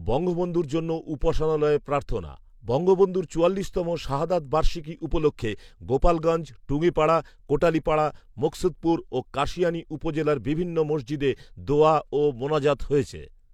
বঙ্গবন্ধুর জন্য উপাসনালয়ে প্রার্থনা, বঙ্গবন্ধুর চুয়াল্লিশ তম শাহাদৎ বার্ষিকী উপলক্ষ্যে গোপালগঞ্জ, টুঙ্গিপাড়া, কোটালীপাড়া, মুকসুদপুর ও কাশিয়ানী উপজেলার বিভিন্ন সমজিদে দোয়া ও মোনাজাত হয়েছে